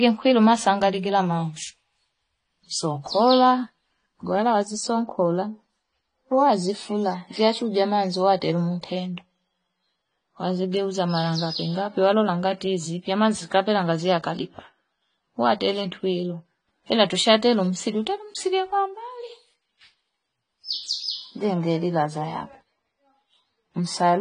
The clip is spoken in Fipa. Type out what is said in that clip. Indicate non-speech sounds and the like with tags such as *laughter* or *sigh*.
mkwilu maasangari kila manzi. *noise* Usonkola. Kigwela wazisonkola. *noise* Wazifula. Jiasu ujiamanzi watele mutendo. Wazigeuza marangapi ngapi. Pio alolangati izi. Pio manzi kape langazi ya kalifa. Watele ntu ilo. Ila tushatele msiri. Utele msiri ya kwa mbali. Ndengedi gaza yako. Msalu.